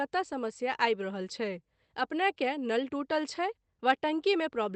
कतय समस्या आबि रहल छै, अपनेकेँ नल टूटल छै वा टंकिमे प्रॉब्लम